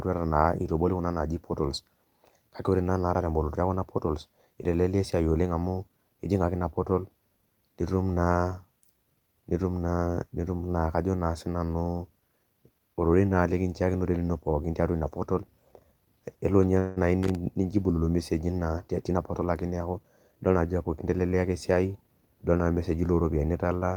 matua tenatoki naji portal ore na temboloto enaportals itelelia esiai amu ijing ake i aportal nitum ororei likinchakine tiatua inaportal eniyieu nijibu irmeseji tiatua ina portal nintelelia esiai nidil